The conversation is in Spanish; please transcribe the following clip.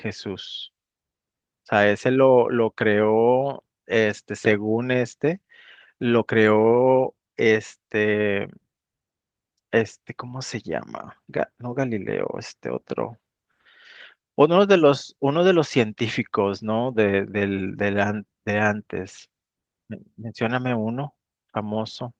Jesús. O sea, ese lo, lo creó, este, según este, Lo creó este, este, ¿cómo se llama? Ga- no Galileo, este otro. Uno de los, uno de los científicos, ¿no? De, del, del an- de antes. Men- Mencióname uno famoso.